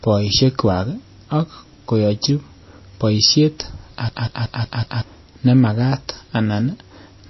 boisiekwak ak kayochi boisiet nemakat anan